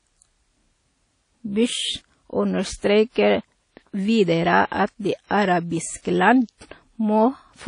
Bush understreker videre at de arabiske land må